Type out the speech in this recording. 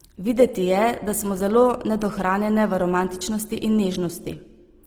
Videti je, da smo zelo nedohranjene v romantičnosti in nežnosti.